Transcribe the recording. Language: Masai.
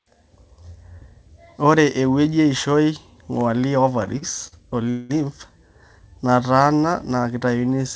ore eweuji eishoi, ngwali, ovaries o lymph nataana na kitayuni